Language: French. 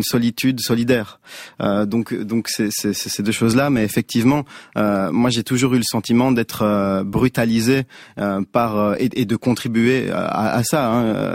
solitude solidaire. donc donc c'est ces deux choses là, mais effectivement, moi j'ai toujours eu le sentiment d'être brutalisé par et, de contribuer à, à ça. Hein,